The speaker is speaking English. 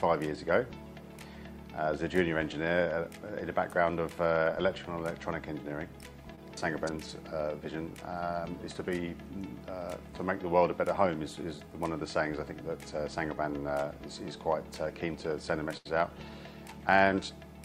years ago uh, as a junior engineer uh, in a background of uh, electrical and electronic engineering. Saint-Gobain's uh, vision um, is to be, uh, to make the world a better home is, is, one of the sayings I think that uh, Saint-Gobain uh, is, is, quite keen to send a message out. And,